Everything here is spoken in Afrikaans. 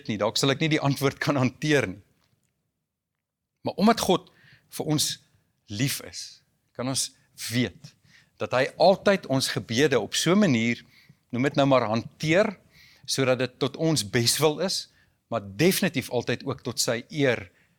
nie dalk sal ek nie die antwoord kan hanteer nie maar omdat God vir ons lief is kan ons weet dat hy altyd ons gebede op so 'n manier noem dit nou maar hanteer sodat dit tot ons beswil is, maar definitief altyd ook tot sy eer